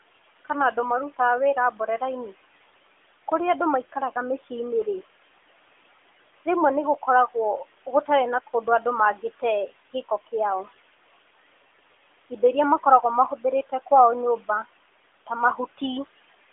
kana andũ marutaga wĩra mborera-inĩ, kũrĩa andũ maikaraga mĩciĩ-inĩ rĩ, rĩmwe nĩ gũkoragwo gũtarĩ na kũndũ andũ mangĩte gĩko kĩao, indo iria makoragwo mahũthĩrĩte kwao nyũmba ta mahuti,